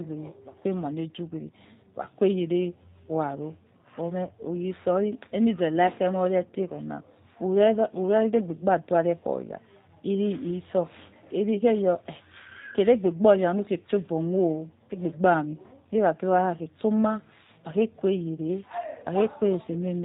manage uwele, wakhu yele ghuare ome iso on aimeze like emore likho na, uredegbe badua nekhaoya iso lyio kheyo eh! Kere agbebo ya lukhon phiobo khio aigbebaumin tu wa ghiro wam ko soma wa que nele waque tse tse ememe